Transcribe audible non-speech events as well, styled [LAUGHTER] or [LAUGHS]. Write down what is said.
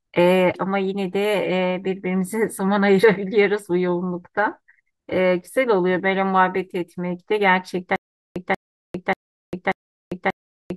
Ee, ama yine de e, birbirimize [LAUGHS] zaman ayırabiliyoruz bu yoğunlukta. Ee, güzel oluyor böyle muhabbet etmek de gerçekten